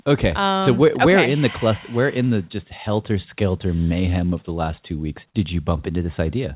Okay. Um, so we where in the cluster, where in the just helter skelter mayhem of the last two weeks did you bump into this idea?